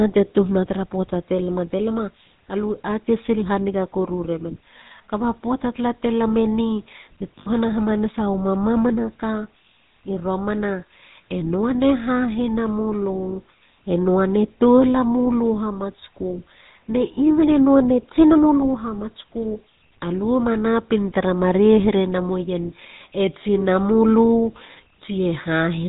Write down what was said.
te tuhanama tra puata te lama. Alue ate sil haniga koru remen kapa poata te lame ni ti tuhana hamanasa weiema mamana ka. I romana. nuana hahina mulu. e nuane tolamulu hamatsku ne tsina mulu hamatsku alue ma napin tara mare hereno moien e tsinamulu tsie hahina